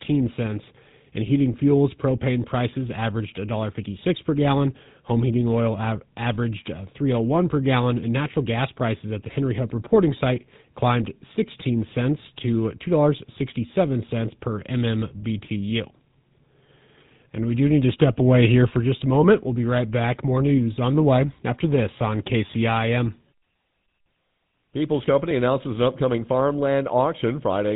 and heating fuels propane prices averaged $1.56 per gallon, home heating oil av- averaged uh, 301 per gallon, and natural gas prices at the Henry Hub reporting site climbed 16 cents to $2.67 per MMBTU. And we do need to step away here for just a moment. We'll be right back. More news on the way after this on KCIM. People's Company announces an upcoming farmland auction Friday,